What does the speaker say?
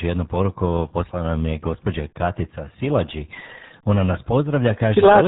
ću jednu poruku, poslala nam je gospođa Katica Silađi. Ona nas pozdravlja, kaže